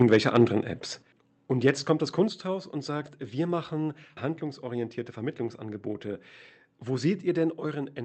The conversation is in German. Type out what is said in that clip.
irgendwelche anderen Apps. Und jetzt kommt das Kunsthaus und sagt, wir machen handlungsorientierte Vermittlungsangebote. Wo seht ihr denn euren